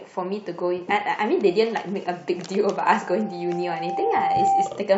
for me to go in I I mean they didn't like make a big deal about us going to uni or anything lah it's it's taken